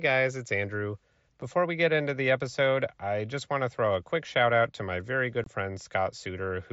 guys, it's Andrew. Before we get into the episode, I just want to throw a quick shout out to my very good friend Scott Suiter,